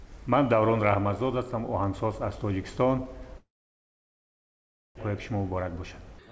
من دوران رحمزاد هستم آهنگساز از تاجیکستان یک شما مبارک باشد